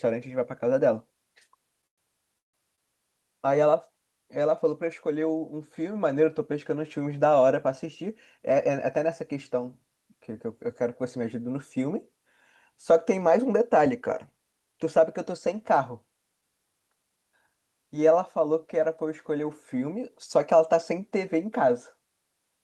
restaurante, a gente vai pra casa dela. Aí ela, ela falou pra eu escolher o- um filme maneiro. Eu tô pescando uns filmes da hora pra assistir. É, é até nessa questão que, que eu, eu quero que você me ajude no filme. Só que tem mais um detalhe, cara. Tu sabe que eu tô sem carro. E ela falou que era pra eu escolher o filme, só que ela tá sem TV em casa.